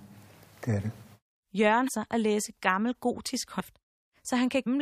det er det. Jørgen sig at læse gammel gotisk håndskrift, så han kan gennemlæse